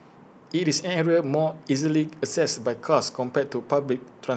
IT is an area more easily accessed by cars compared to public